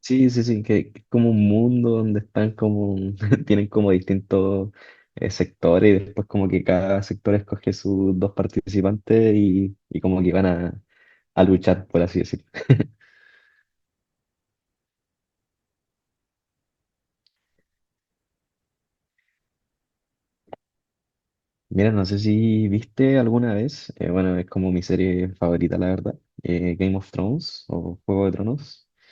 Sí, sí, sí, que que es como un mundo donde están como, tienen como distintos eh, sectores y después como que cada sector escoge sus dos participantes y, y como que van a, a luchar, por así decirlo. Mira, no sé si viste alguna vez, eh, bueno, es como mi serie favorita, la verdad, eh, Game of Thrones o Juego de Tronos.